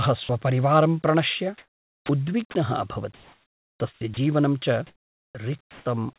स्वपरिवारं प्रणश्य उद्विग्नः अभवत्, तस्य जीवनं च रिक्तम्